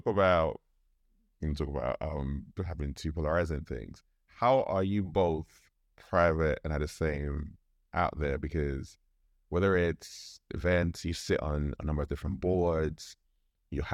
about, you we talk about um, having two polarizing things, how are you both private and at the same out there? Because whether it's events, you sit on a number of different boards, you're